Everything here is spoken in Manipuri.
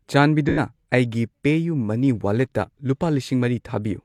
ꯆꯥꯟꯕꯤꯗꯨꯅ ꯑꯩꯒꯤ ꯄꯦꯌꯨ ꯃꯅꯤ ꯋꯥꯂꯦꯠꯇ ꯂꯨꯄꯥ ꯂꯤꯁꯤꯡ ꯃꯔꯤ ꯊꯥꯕꯤꯌꯨ